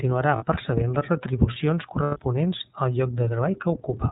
continuarà percebent les retribucions corresponents al lloc de treball que ocupa.